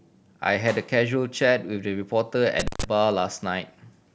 I had a casual chat with the reporter at bar last night